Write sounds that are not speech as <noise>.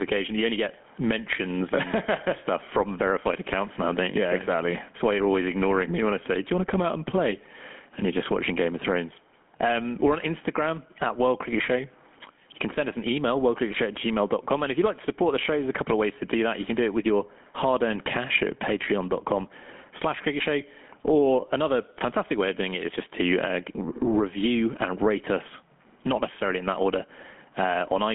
notification. You only get mentions and <laughs> stuff from verified accounts now, don't you? Yeah, so exactly. That's why you're always ignoring me when I say, "Do you want to come out and play?" And you're just watching Game of Thrones. Um, we're on Instagram at World Cricket Show can send us an email, worldcricketshow at gmail.com. And if you'd like to support the show, there's a couple of ways to do that. You can do it with your hard-earned cash at patreon.com slash cricket show. Or another fantastic way of doing it is just to uh, review and rate us, not necessarily in that order, uh, on